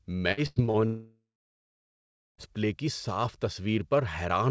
میں اس monitor display کی صاف تصویر پر حیران